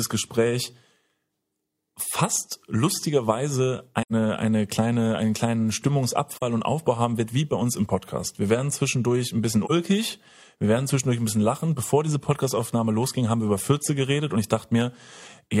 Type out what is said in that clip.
Gespräch fast lustigerweise eine, eine kleine, einen kleinen Stimmungsabfall und Aufbau haben wird, wie bei uns im Podcast. Wir werden zwischendurch ein bisschen ulkig, wir werden zwischendurch ein bisschen lachen. Bevor diese Podcastaufnahme losging, haben wir über Fürze geredet und ich dachte mir,